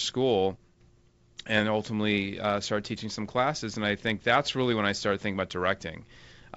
school and ultimately uh, started teaching some classes. And I think that's really when I started thinking about directing.